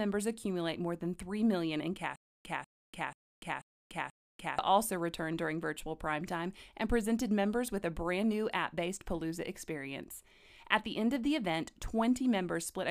members accumulate more than 3 million in cashback also returned during virtual primetime and presented members with a brand new app based Palooza experience. At the end of the event, 20 members split a